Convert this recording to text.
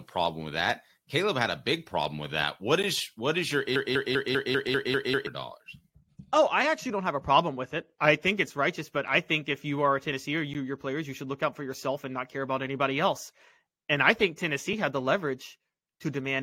problem with that. Caleb had a big problem with that. What is what is your issue $600? Oh, I actually don't have a problem with it. I think it's righteous, but I think if you are a Tennessee or you your players, you should look out for yourself and not care about anybody else. And I think Tennessee had the leverage to demand